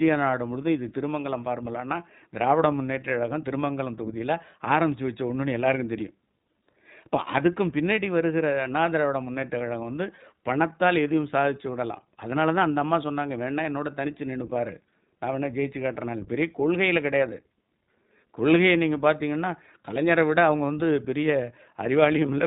நாடு முழுது இது திருமங்கலம் ஃபார்முலானா திராவிட முன்னேற்ற கழகம் திருமங்கலம் தொகுதியில் ஆரம்பித்து வச்ச ஒன்றுன்னு எல்லாருக்கும் தெரியும் இப்போ அதுக்கும் பின்னாடி வருகிற அண்ணா திராவிட முன்னேற்ற கழகம் வந்து பணத்தால் எதுவும் சாதிச்சு விடலாம் அதனால தான் அந்த அம்மா சொன்னாங்க வேணா என்னோட தனித்து நின்றுப்பார் நான் வேணால் ஜெயிச்சு காட்டுறனால பெரிய கொள்கையில் கிடையாது கொள்கையை நீங்கள் பார்த்தீங்கன்னா கலைஞரை விட அவங்க வந்து பெரிய அறிவாளியும் இல்லை